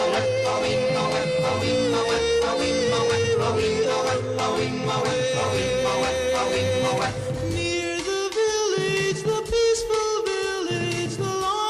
my way.